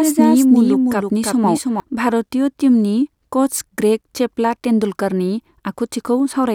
रोजा स्नि मुलुग कापनि समाव भारतिय टिमनि कच ग्रेग चैपला तेंदुलकरनि आखुथिखौ